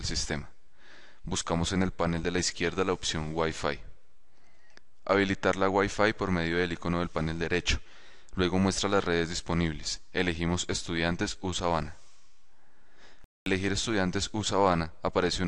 sistema. Buscamos en el panel de la izquierda la opción Wi-Fi. Habilitar la Wi-Fi por medio del icono del panel derecho. Luego muestra las redes disponibles. Elegimos Estudiantes u Sabana. elegir estudiantes Sabana, aparece